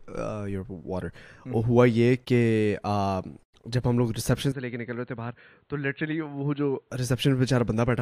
water ہوا یہ کہ جب ہم لوگ ریسیپشن سے لے کے نکل رہے تھے باہر تو لٹرلی وہ جو ریسیپشن پہ بیچارا بندہ بیٹھا